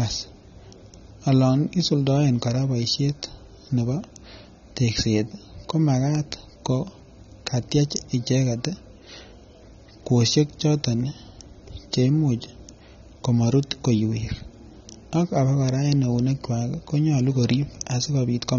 Olon isuldoen koraa boishet nebo tekset ii ko makat ko katyech icheget ii kwoshek choton che imuch komorut koiywek abak koraa en eunekwak konyoluu korib asikopit